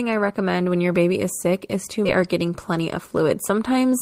thing I recommend when your baby is sick is to they are getting plenty of fluid. Sometimes